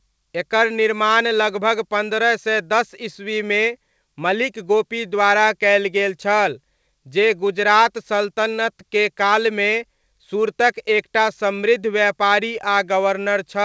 एकर निर्माण लगभग पन्द्रह सय दस ईस्वीमे मलिक गोपी द्वारा कयल गेल छल, जे गुजरात सल्तनतक कालमे सूरतक एक टा समृद्ध व्यापारी आ गवर्नर